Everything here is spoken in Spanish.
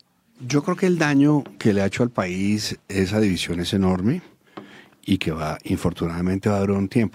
Yo creo que el daño que le ha hecho al país esa división es enorme y que va, infortunadamente, va a durar un tiempo.